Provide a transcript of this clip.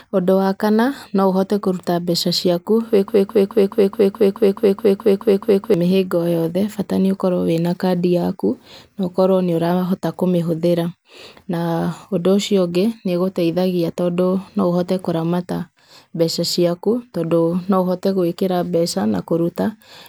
Ũndũ wa kana no ũhote kũruta mbeca ciaku wĩ mĩhĩnga o yothe bata nĩũkorwo wĩna kadi yaku na ũkorwo nĩũrahota kũmĩhũthĩra. Na ũndũ ũcio ũngĩ nĩũgũteithagia tondũ no ũhote kũramata mbeca ciaku tondũ no ũhote gũĩkĩra mbeca na kũruta